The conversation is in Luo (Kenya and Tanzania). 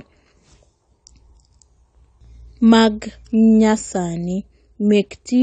mag nyasani mek tiyo